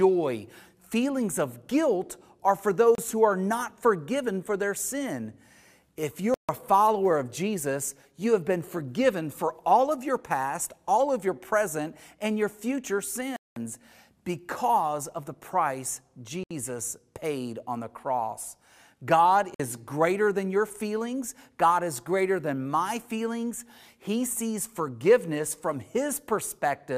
joy. Feelings of guilt are for those who are not forgiven for their sin. If you're a follower of Jesus, you have been forgiven for all of your past, all of your present, and your future sins because of the price Jesus paid on the cross. God is greater than your feelings. God is greater than my feelings. He sees forgiveness from His perspective,